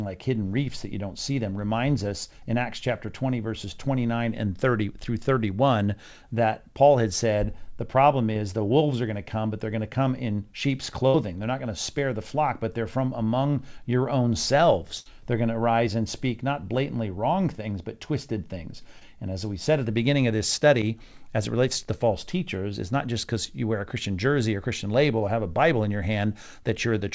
like hidden reefs that you don't see them reminds us in Acts chapter 20 verses 29 and 30 through 31 that Paul had said the problem is the wolves are going to come but they're going to come in sheep's clothing they're not going to spare the flock but they're from among your own selves they're going to arise and speak not blatantly wrong things but twisted things and as we said at the beginning of this study, as it relates to the false teachers, it's not just because you wear a Christian jersey or Christian label or have a Bible in your hand that you're the